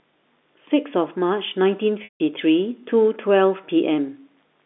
six of March nineteen fifty three two twelve P M